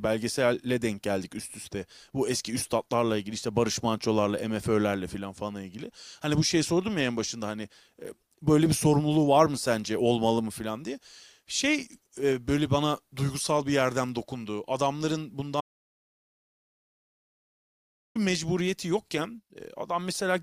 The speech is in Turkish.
belgeselle denk geldik üst üste. Bu eski üstatlarla ilgili işte Barış Manço'larla, MFÖ'lerle filan falan falan ilgili. Hani bu şey sordum ya en başında hani e, böyle bir sorumluluğu var mı sence olmalı mı filan diye. Şey e, böyle bana duygusal bir yerden dokundu. Adamların bundan mecburiyeti yokken e, adam mesela